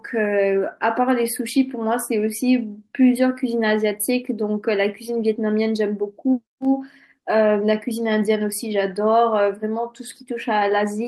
euh, à part les sushis, pour moi, c'est aussi plusieurs cuisines asiatiques. Donc, euh, la cuisine vietnamienne, j'aime beaucoup. Euh, la cuisine indienne aussi, j'adore. Euh, vraiment, tout ce qui touche à l'Asie,